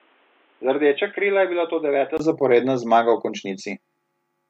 Za Rdeča krila je bila to deveta zaporedna zmaga v končnici.